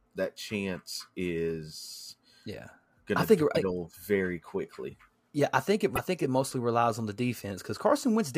That chance is yeah. I think think very quickly. Yeah, I think it. think it mostly relies on the defense because Carson Wentz